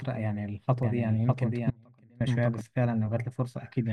يعني الخطوه دي يعني يمكن تكون شويه بس فعلا لو جات لي فرصه اكيد يعني